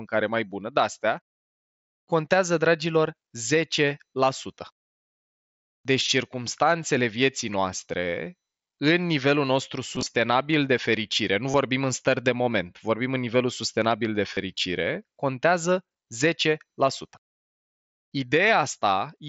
mâncare mai bună, de astea contează, dragilor, 10%. Deci circumstanțele vieții noastre, în nivelul nostru sustenabil de fericire, nu vorbim în stări de moment, vorbim în nivelul sustenabil de fericire, contează 10%. Ideea asta e